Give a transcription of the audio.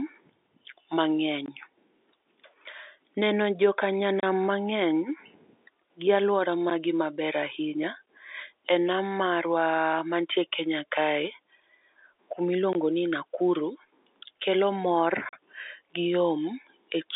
mang'eny neno jok nyanam mang'eny gi aluora ma ber ainya e nam marwa ma e kenya kae mi liluongio ni Nakuru, kelo mor gi yom e